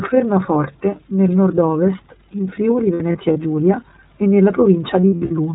conferma forte nel Nord-Ovest, in Friuli-Venezia Giulia e nella Provincia di Belluno.